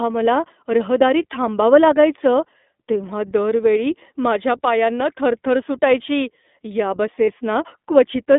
मला रहदारीत थांबावं लागायचं तेव्हा दर वेळी माझ्या पायांना थरथर सुटायची. या बसेसना क्वचितच